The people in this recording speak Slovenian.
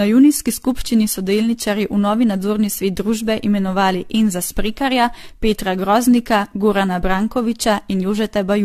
Na junijski skupščini so delničarji v nov nadzorni svet družbe imenovali Enza Smrekarja, Petra Groznika, Gorana Brankoviča in Jožeta